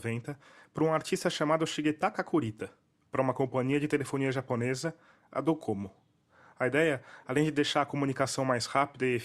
por um artista chamado Shigetaka Kurita, para uma companhia de telefonia japonesa, a Docomo. A ideia, além de deixar a comunicação mais rápida e